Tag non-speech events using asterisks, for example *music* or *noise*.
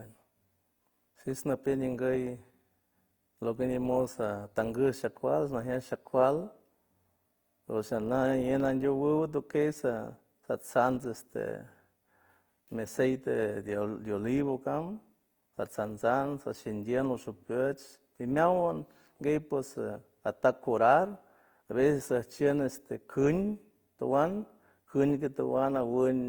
*noise* Sij napien ninguy lo que ni mos ta- tangush shakuaj najñe sha kual ps alnej ajñuwuw ajtokey sa satsan este me aceite de olivo cam satsatsam sashindiem oshokuejts y meawan guey ps ata curar a veces schien este kuñ toan juñ a que toan awun